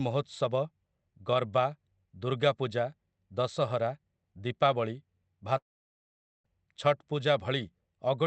ମହୋତ୍ସବ, ଗର୍ବା, ଦୂର୍ଗାପୂଜା, ଦଶହରା, ଦୀପାବଳୀ, ଭାତୃ ଛଠପୂଜା ଭଳି